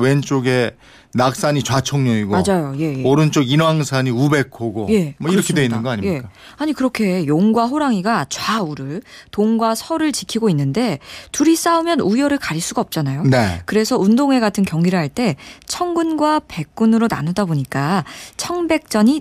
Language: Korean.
왼쪽에 낙산이 좌청룡이고 맞아요. 예, 예. 오른쪽 인왕산이 우백호고 예, 뭐 이렇게 돼 있는 거 아닙니까? 예. 아니 그렇게 용과 호랑이가 좌우를 동과 서를 지키고 있는데 둘이 싸우면 우열을 가릴 수가 없잖아요. 네. 그래서 운동회 같은 경기를 할 때 청군과 백군으로 나누다 보니까 청백전이